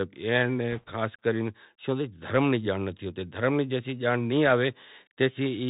چمکہ دھرم نی جانڑ ناں ہوئے۔